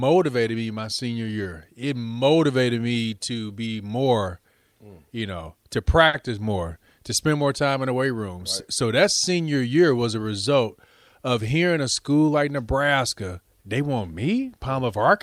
motivated me my senior year. It motivated me to be more mm. you know, to practice more, to spend more time in weight rooms. Right. So that senior year was a result of hearing a school like Nebraska, they want me, Pine Bluff